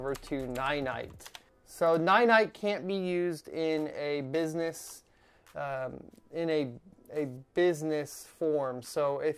to Ninite. So Ninite can't be used in a business um, in a, a business form. So if